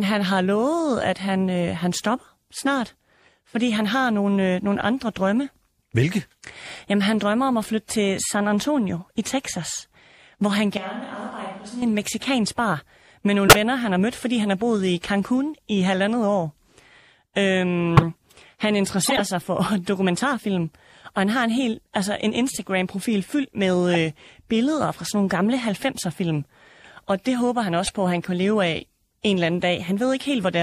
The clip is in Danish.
han har lovet, at han, øh, han stopper snart, fordi han har nogle, øh, nogle andre drømme. Hvilke? Jamen, han drømmer om at flytte til San Antonio i Texas hvor han gerne vil arbejde på sådan en meksikansk bar med nogle venner, han har mødt, fordi han har boet i Cancun i halvandet år. Øhm, han interesserer sig for dokumentarfilm, og han har en helt, altså en Instagram-profil fyldt med øh, billeder fra sådan nogle gamle 90'er-film. Og det håber han også på, at han kan leve af en eller anden dag. Han ved ikke helt hvordan,